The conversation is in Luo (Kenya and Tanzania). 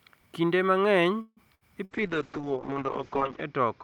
Kinde mang'eny, Ipidho thuo mondo okony e toko.